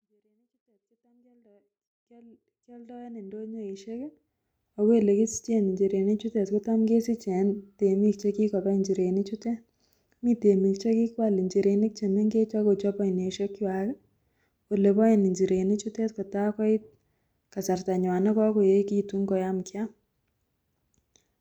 njirenik chutet kotam kioldo kioldo eng ndonyoisiek ako elekisichen njirenik chutet kotam kesiche en temiik chekikobai njirenik chutet mii temiik chekikoal njirenik chemengech akochob oinosiek kwak ih oleboen njirenik chutet kotai koit kasartanywan nekakoyeekitun koyam kiam,